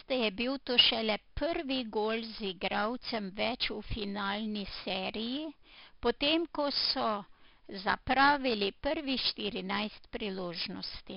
je bil to šele prvi gol z igralcem več v finalni seriji, potem ko so zapravili prvih štirinajst priložnosti.